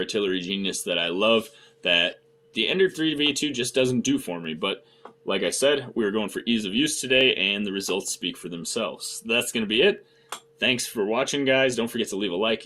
Artillery Genius that I love that the Ender 3V2 just doesn't do for me, but like I said, we are going for ease of use today, and the results speak for themselves. That's going to be it. Thanks for watching, guys. Don't forget to leave a like,